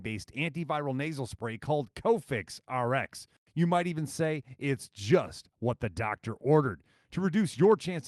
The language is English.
based antiviral nasal spray called Cofix RX. You might even say it's just what the doctor ordered. To reduce your chance